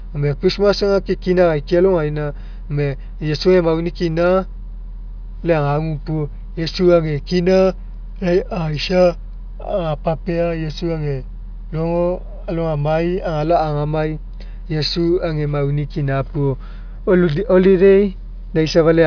Gome christmas aga ke kina akaikiai alogaina gome ega mauni kina lai agaagu puo iesu age kina lai agaisa agapapeq iesu age logo alogamai agalao agamai iesu age mauni kina puo holi holiday lai safa lai